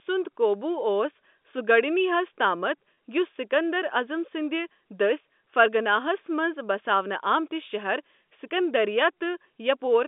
سُند قوبوُ اوس سوگڈینیاہس تامتھ ، یُس سِكندر عظم سندِ دٔسہۍ فرغانہَس مَنٛزبساونہٕ آمتہِ شہر سِكندریہ تہِ یپور